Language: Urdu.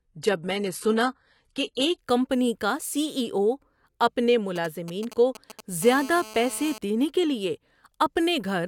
جب میں نے سنا کہ ایک کمپنی کا سی ای او اپنے ملازمین کو زیادہ پیسے دینے کے لیے اپنے گھر